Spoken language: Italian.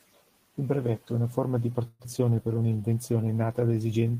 Il brevetto è una forma di protezione per un'invenzione nata da esigenze